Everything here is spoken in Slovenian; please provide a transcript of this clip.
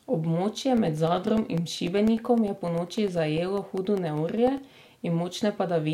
Območje med Zadrom in Šibenikom je ponoči zajelo hudo neurje in močne padavine,